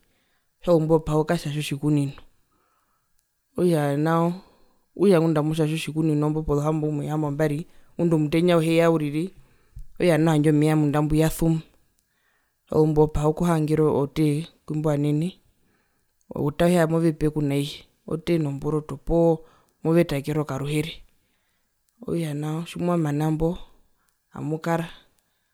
tjiwazumbo paha okukatjatja otjikunino, okutja nao okutja ngunda amotjatja otjikunino iumbo pozohamboumwe pozohambombari ngunda omutenya auhiyeya uriri okutja handje omeya munda mbwi yasuma hambo opaha okuhanga otee kwimbo vanene otara kutja movepe kunaiye otee nomboroto poo movetakere okaruhere, okutja nao tjimwamana mbo amukara